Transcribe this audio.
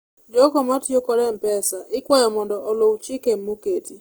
jogo matiyo kod mpesa ikwayo mondo uluw chike moketo